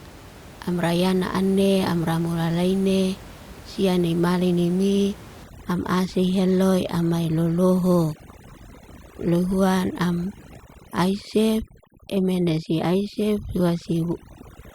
amrayana ane, am ramulalaine, sianimalinimi, am asi heloy, am maileloho. Loy huan, am aisef, emenesi aisef yuasi